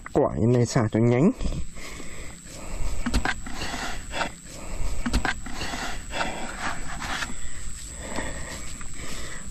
vắt quả như này xả cho nhánh